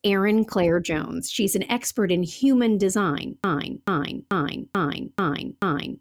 Erin Claire Jones. She's an expert in human design. because